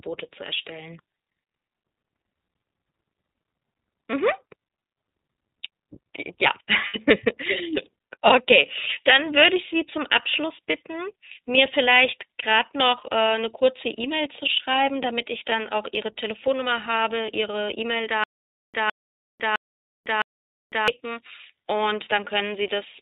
Angebote zu erstellen. Ja. Okay, dann würde ich Sie zum Abschluss bitten, mir vielleicht gerade noch äh, eine kurze E-Mail zu schreiben, damit ich dann auch Ihre Telefonnummer habe, Ihre E-Mail-Daten. hinschicken und dann können Sie das